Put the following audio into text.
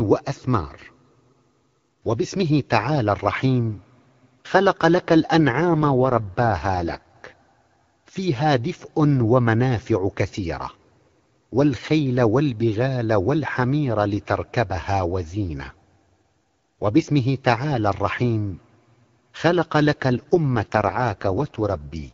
واثمار وباسمه تعالى الرحيم خلق لك الانعام ورباها لك فيها دفء ومنافع كثيره والخيل والبغال والحمير لتركبها وزينه وباسمه تعالى الرحيم خلق لك الامه ترعاك وتربيك